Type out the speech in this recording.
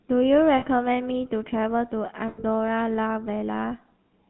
do you recommend me to travel to Andorra La Vella